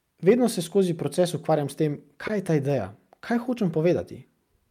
Vedno se skozi proces ukvarjam s tem, kaj je ta ideja, kaj hočem povedati.